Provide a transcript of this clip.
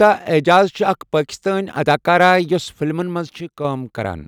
ایجاز چھِ اَکھ پاکِستٲنؠ اَداکارہ یۄس فِلمَن مَنٛز چھِ کٲم کَران